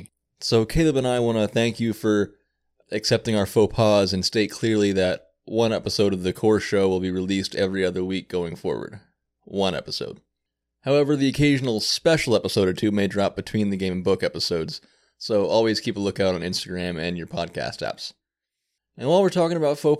So, Caleb and I want to thank you for accepting our faux pas and state clearly that one episode of the core show will be released every other week going forward. One episode. However, the occasional special episode or two may drop between the game and book episodes, so always keep a lookout on Instagram and your podcast apps. And while we're talking about faux